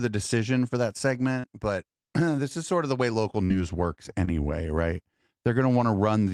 the decision for that segment. But this is sort of the way local news works anyway, right? They're going to want to run